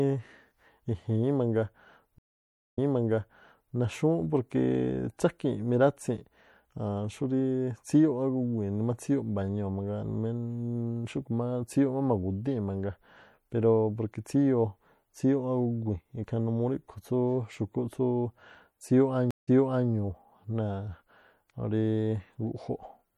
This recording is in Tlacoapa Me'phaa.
i̱ji̱ñí- mangaa naxúŋúu̱ꞌ porque tságii̱n mirátsii̱nꞌ aan xúrí tsíyóo̱ꞌ ágúguii̱n nimá tsíyóꞌ mba̱ñuu̱ mangaa xúꞌkhu̱ má tsíꞌyóꞌ má ma̱gu̱dii̱n mangaa pero porque tsíyoo tsíꞌyóꞌ ágúguii̱n ikhaa numuu rí ríꞌkhui̱ tsú xu̱kúꞌ tsúú tsíꞌyóꞌ áñuu̱ náa̱ ríí guꞌjóꞌ.